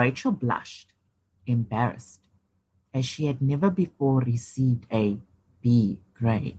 Rachel blushed, embarrassed, as she had never before received a B grade.